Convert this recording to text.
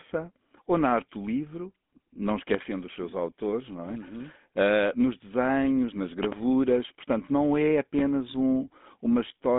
ou na arte do livro, não esquecendo os seus autores, não é? Uhum. Uh, nos desenhos, nas gravuras, portanto, não é apenas um, uma história